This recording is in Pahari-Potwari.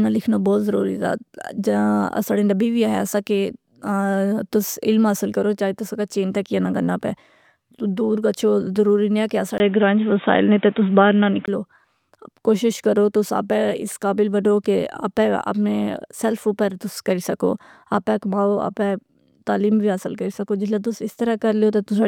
لکھنا بہت ضروری دا۔ جاں اساڑے نبی وی اہیا سا کہ تس علم حاصل کرو چاہے تساں کا چین تک ائینا گننا پے۔ تو دور گچھیو ضروری نیاں کہ اساڑے گراں اچ وسائل نیں تہ تس باہر نہ نکلو۔ کوشش کرو تس آپے اس قابل بنو کہ آپے آپنے سیلف اوپر تس کری سکو۔ آپے کماؤ آپے تعلیم وی حاصل کری سکو۔ جسلے تس اس طرح کر لیا تو تساڑے